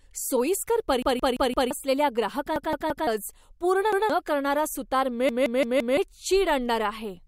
सोयीस्कर पर्याय शोधत असलेल्या ग्राहकांची गरज पूर्ण न करणारा सुतार मिळणं हे चीड आणणारं आहे.